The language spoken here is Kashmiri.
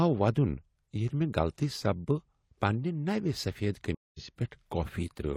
آو ودُن ییٚلہ مےٚ غلطی سببہ پنٛنہ نو سفید کٔمیٖز پٮ۪ٹھ کافی ترٛٲو۔